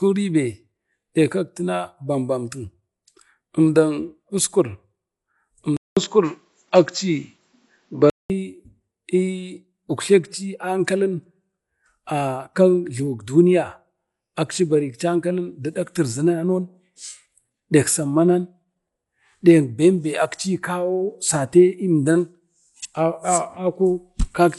kuribe nək kək tina bam bam tu əmdan iskur-əmdan iskus akci bari uktlek ii ankalin Jlawuk duniya akci dek tirzananon, ɗek sammanon be akci kawo sati umdan ako kakcina